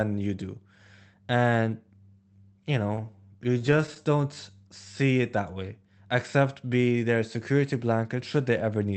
than you do. And you know, you just don't see it that way, except be their security blanket should they ever need